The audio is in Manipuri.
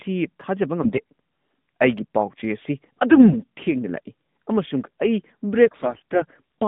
ꯊꯥꯖꯕ ꯉꯝꯗꯦ! ꯑꯩꯒꯤ ꯄꯥꯎ-ꯆꯦ ꯑꯁꯤ ꯑꯗꯨꯝ ꯊꯦꯡꯅ ꯂꯥꯛꯏ, ꯑꯃꯁꯨꯡ ꯑꯩ ꯕ꯭ꯔꯦꯛꯐꯥꯁꯠꯇ